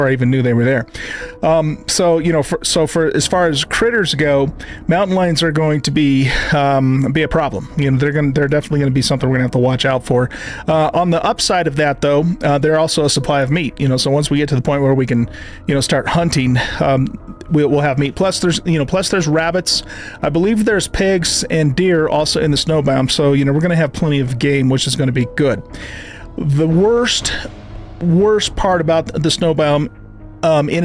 I even knew they were there. Um, so you know, for, so for as far as critters go, mountain lions are going to be um, be a problem. You know, they're going they're definitely going to be something we're going to have to watch out for. Uh, on the upside of that, though, uh, they're also a supply of meat. You know, so once we get to the point where we can, you know, start hunting, um, we, we'll have meat. Plus, there's you know, plus there's rabbits. I believe there's pigs and deer also in the snow biome. So you know we're going to have plenty of game, which is going to be good. The worst, worst part about the snow biome, um, in